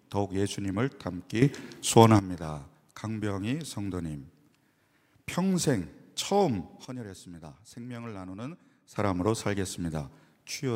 더욱 예수님을 닮기 소원합니다. 강병희 성도님 평생 처음 헌혈했습니다. 생명을 나누는 사람으로 살겠습니다.